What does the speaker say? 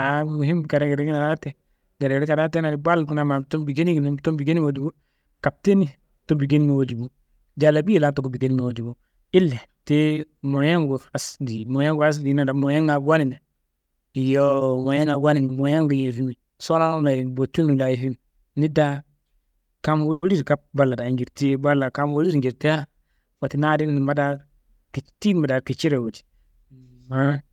Awo muhim karingun rimia di adi ti, gedegede kadaa tena di, bal kuna tumu bikenimi wullimia tumu bikenimia walji bo, kapteni n tumu bikenimiwa walji bo, jalabiye n laan tuku bikenimi wayi walji bo, ille tiyi moyongu has diye, moyongu has diyena daa moyenga gonimia yowo moyenga gonimia, moyongu yufimi, sononum laa- ye, botin laa- ye yufimi, ni taa kam woliso kap balla daaye njirtiye, balla kam woliro njirtea, wote nadin numma daa tiyinumma daa kiciro ye walci, haa